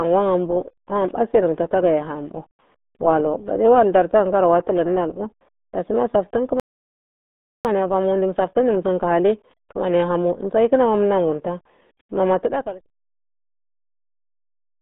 wan hangu wangan gwase dasi dalta tasaya yahanbu walo gade waldatangaro dasi mofsaftin kumani a fomo nduf saftun ku mani a hamo zaiku num mahumta kakeya a saftan a fake maiye